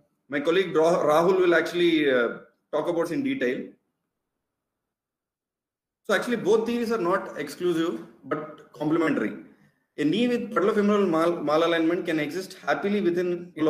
my colleague Rahul will actually uh, talk about in detail. So actually both theories are not exclusive but complementary. A knee with patellofemoral mal malalignment can exist happily within envelope